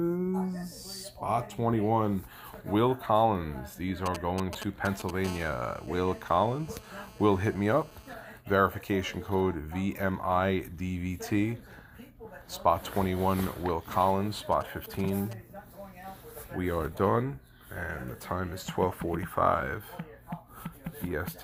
is spot 21. Will Collins. These are going to Pennsylvania. Will Collins will hit me up verification code VMIDVT. Spot 21, Will Collins. Spot 15, we are done. And the time is 1245 BST.